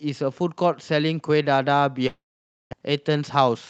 is a food court selling Kuih Dadar behind Ethie's house